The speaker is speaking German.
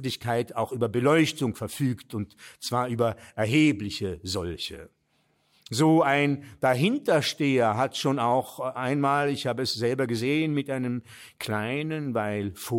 Öffentlichkeit auch über Beleuchtung verfügt und zwar über erhebliche solche. So ein Dahintersteher hat schon auch äh, einmal, ich habe es selber gesehen, mit einem kleinen, weil